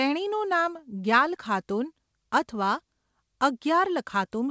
તેણીનું નામ ગ્યાલ ખાતુન અથવા અર્ગ્યાલ ખાતુમ